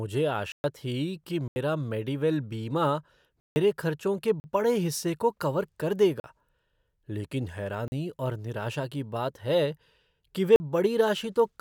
मुझे आशा थी कि मेरा मेडीवेल बीमा मेरे खर्चों के बड़े हिस्से को कवर कर देगा। लेकिन हैरानी और निराशा की बात है कि वे बड़ी राशि तो